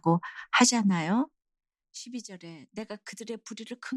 하잖아요. 12절에 내가 그들의 불의를